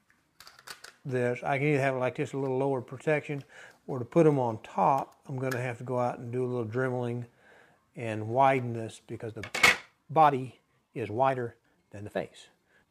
this. I can either have like this a little lower protection or to put them on top, I'm gonna to have to go out and do a little dremeling and widen this because the body is wider than the face.